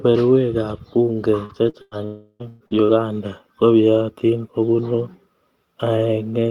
Kepeperwek ap bunge chechang' eng' Uganda kopyeatin kopun aeng'